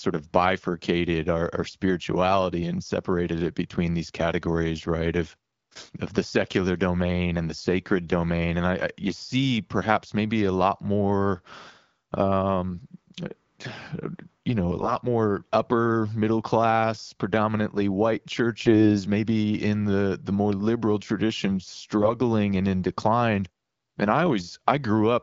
sort of bifurcated our, our spirituality and separated it between these categories, right? Of of the secular domain and the sacred domain, and I, I you see perhaps maybe a lot more um, you know, a lot more upper middle class, predominantly white churches, maybe in the the more liberal tradition struggling and in decline. And I always I grew up